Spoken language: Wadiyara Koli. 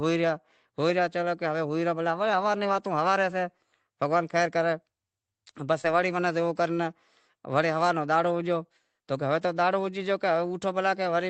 ہوئے رہیا، ہوئے رہیا تو چلو ہوارے روں واتوں ہوارے روں واتوں ہوراےسیں بھگوان خیر کرے پسے وڑے جیوو تو ہوے دہاڑو اوگو کر ہوارے رو دہاڑو اوگیو، پسے ہوے دہاڑو اوگے گیو اوٹھو بھلا وڑے